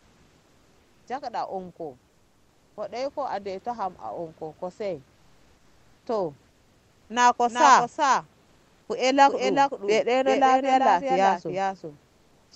njaɗa unko ko ɗai ko a dai to ham a unko ko sai to na ko sa ko'e lakɗu ɗeno lahiya lahiya su shike